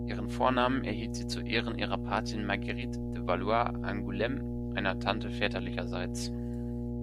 Ihren Vornamen erhielt sie zu Ehren ihrer Patin Marguerite de Valois-Angoulême, einer Tante väterlicherseits.